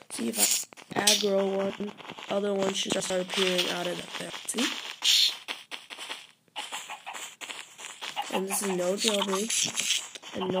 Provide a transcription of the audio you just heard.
See if I aggro one, other ones should start appearing out of there. See. And this is no jailbreak and no